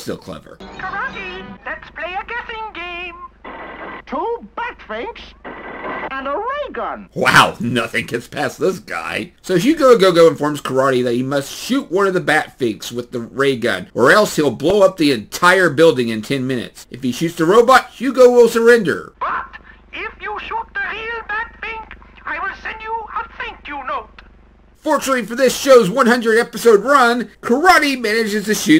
still clever. Karate, let's play a guessing game. Two butt and a ray gun. Wow, nothing gets past this guy. So Hugo Gogo informs Karate that he must shoot one of the Batfinks with the ray gun, or else he'll blow up the entire building in 10 minutes. If he shoots the robot, Hugo will surrender. But if you shoot the real Batfink, I will send you a thank you note. Fortunately for this show's 100 episode run, Karate manages to shoot